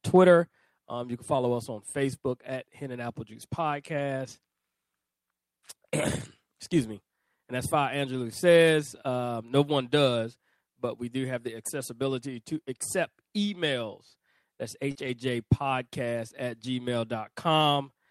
Twitter. Um, you can follow us on Facebook at Henn and Apple Juice Podcast. excuse me. And as Fire Angelou says, um, no one does, but we do have the accessibility to accept emails. That's hajpodcast at gmail.com.